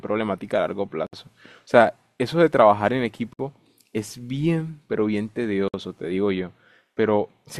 problemática a largo plazo. O sea, eso de trabajar en equipo es bien, pero bien tedioso, te digo yo. Pero se